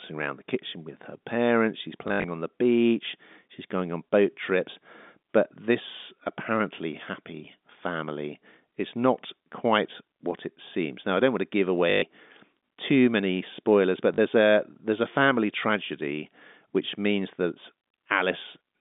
around the kitchen with her parents. She's playing on the beach. She's going on boat trips. But this apparently happy family is not quite what it seems. Now, I don't want to give away too many spoilers, but there's a there's a family tragedy, which means that Alice